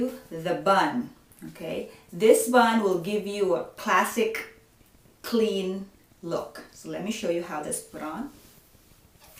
the bun. Okay, this bun will give you a classic, clean look. So let me show you how this put on.